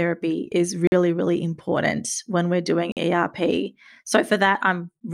therapy is really, really important when we're doing ERP. So, for that, I'm